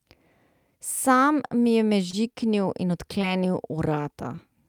Sam mi je mežiknil in odklenil vrata.